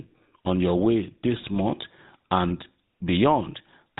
on your way this month and beyond